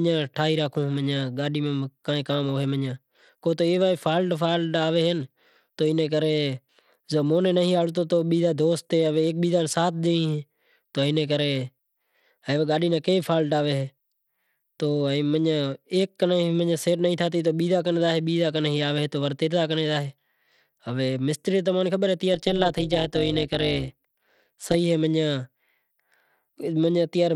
منجاں ٹھائی راکھوں کوئی ایوا بھی فالٹ آوے تو اینے کرے ومں نی نہیں آوڑتو تو بیزا دوست اہیں ہیکے بیزے نو ساتھ ڈئی تو گاڈی ماں کئی فالٹ آویں تو منجاں تو ہیک کناں سیٹ نئیں تھے تو بیزا کنیں زائیں، بیزا کنیں نہیں تھے تو تریزے کنیں زائے ہوے مستری تمیں خبر اے کہ کیتلا تھئی گیا تو